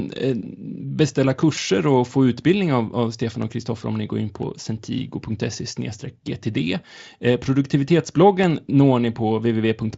eh, beställa kurser och få utbildning av, av Stefan och Kristoffer om ni går in på centigo.se gtd. Eh, produktivitetsbloggen når ni på